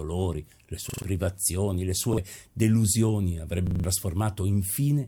dolori, le sue privazioni, le sue delusioni, avrebbe trasformato infine